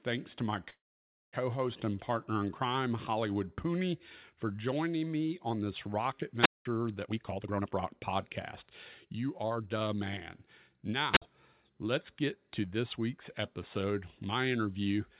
thanks to my co host and partner in crime, Hollywood Pooney, for joining me on this rock adventure that we call the Growin' Up Rock Podcast. You are the man. Now, let's get to this week's episode, my interview